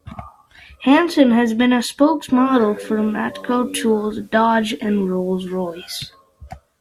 Hansen has been a spokes-model for Matco Tools, Dodge, and Rolls-Royce.